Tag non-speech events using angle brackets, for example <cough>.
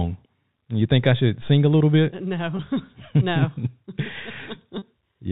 You think I should sing a little bit? <laughs> No, <laughs> no. <laughs>